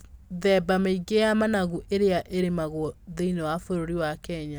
mĩthemba mĩingi ya managu ĩrĩa ĩrĩmagwo thĩiniĩ wa bũrũri wa Kenya.